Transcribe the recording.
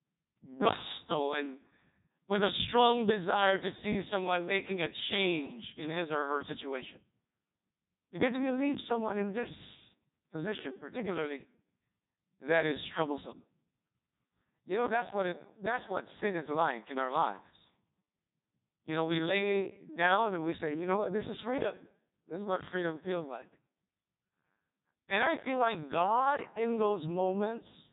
gusto and with a strong desire to see someone making a change in his or her situation. Because if you leave someone in this position, particularly, that is troublesome. You know, that's what, it, that's what sin is like in our lives. You know, we lay down and we say, you know what, this is freedom. This is what freedom feels like. And I feel like God in those moments